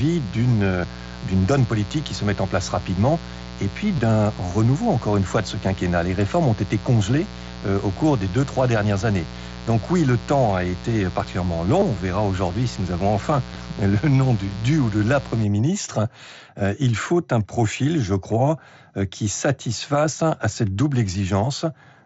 d'une euh, d'une donne politique qui se mette en place rapidement et puis d'un renouveau encore une fois de ce quinquennat. Les réformes ont été congelées euh, au cours des deux trois dernières années. Donc oui, le temps a été particulièrement long. On verra aujourd'hui si nous avons enfin le nom du du ou de la premier ministre. Euh, il faut un profil, je crois, qui satisfasse à cette double exigence